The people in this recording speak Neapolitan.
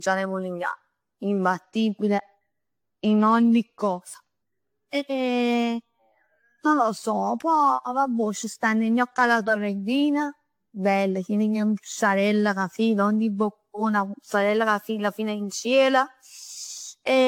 'e mulignan. Imbattibile in ogni cosa. E non lo so, pò vabbuò ci stann 'e gnocc alla sorrentina, belli chin chin 'e muzzarell, ca fil ogni boccon. 'A muzzarell ca fil fin in ciel.